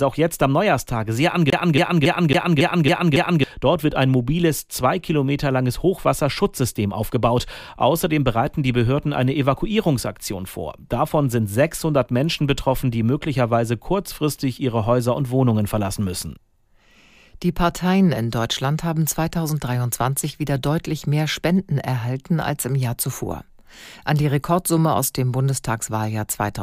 auch jetzt am Neujahrstag sehr angespannt. Dort wird ein mobiles, zwei Kilometer langes Hochwasserschutzsystem aufgebaut. Außerdem bereits bereiten die Behörden eine Evakuierungsaktion vor. Davon sind 600 Menschen betroffen, die möglicherweise kurzfristig ihre Häuser und Wohnungen verlassen müssen. Die Parteien in Deutschland haben 2023 wieder deutlich mehr Spenden erhalten als im Jahr zuvor. An die Rekordsumme aus dem Bundestagswahljahr